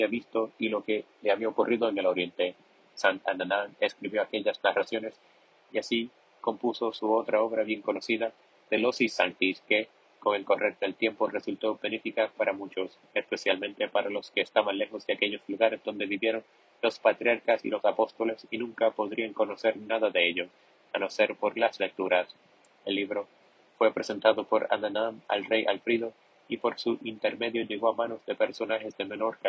visto y lo que le había ocurrido en el oriente. Sant escribió aquellas narraciones y así compuso su otra obra bien conocida, De Losis Sanctis, que, con el correr del tiempo, resultó benéfica para muchos, especialmente para los que estaban lejos de aquellos lugares donde vivieron los patriarcas y los apóstoles y nunca podrían conocer nada de ello, a no ser por las lecturas. El libro fue presentado por Adanam al rey Alfrido y por su intermedio llegó a manos de personajes de menor